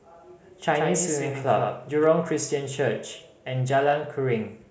Chinese Swimming Club Jurong Christian Church and Jalan Keruing